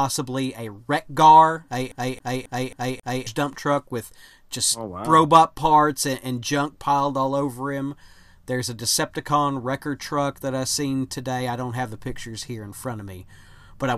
possibly a wreck a, a dump truck with just oh, wow. robot parts and, and, junk piled all over him. There's a Decepticon wrecker truck that I seen today. I don't have the pictures here in front of me, but I